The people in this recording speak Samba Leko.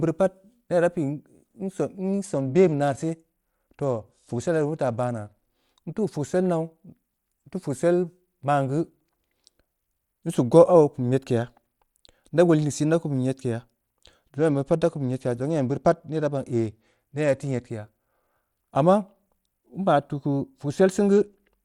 beurii pat ne raa pin nson-nson ben beh naa seh, toh! Puksella rii beu teu taa baa naa, nteu keu puksel now, nteu puksel maan na geeu, nsug gooh da kum nyedkeya, zong aah nyem beurii pat neh da baan eh! Nteu nyedkeya. amma nma tuu keu puksel sen geu,